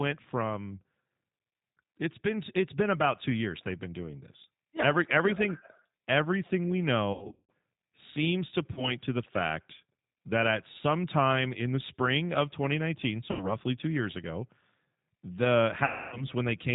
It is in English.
went from it's been it's been about two years they've been doing this. Yeah. Every everything everything we know seems to point to the fact that at some time in the spring of 2019, so roughly two years ago, the Haslams, when they came